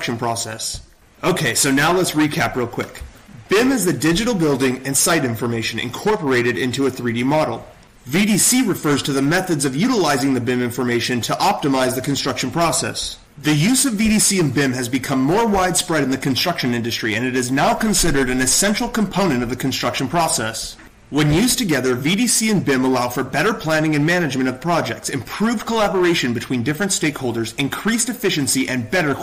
process. Okay, so now let's recap real quick. BIM is the digital building and site information incorporated into a 3D model. VDC refers to the methods of utilizing the BIM information to optimize the construction process. The use of VDC and BIM has become more widespread in the construction industry and it is now considered an essential component of the construction process. When used together, VDC and BIM allow for better planning and management of projects, improved collaboration between different stakeholders, increased efficiency, and better